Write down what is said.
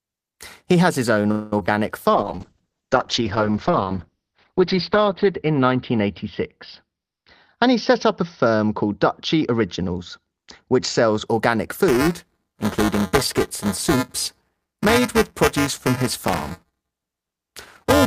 He has his own organic farm, Duchy Home Farm, which he started in 1986. And he set up a firm called Duchy Originals, which sells organic food, including biscuits and soups, made with produce from his farm. All